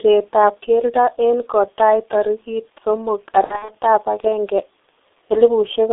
bireet ab keldo en kotai tarikiit 03.01.2018